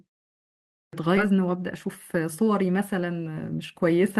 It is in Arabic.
يتغير الوزن وابدا اشوف صوري مثلا مش كويسه